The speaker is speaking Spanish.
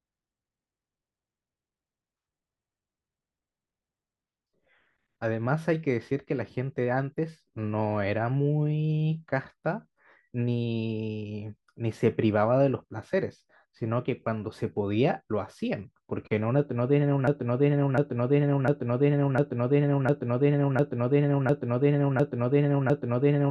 Además, hay que decir que la gente antes no era muy casta ni, ni se privaba de los placeres, sino que cuando se podía lo hacían, porque no, no tienen una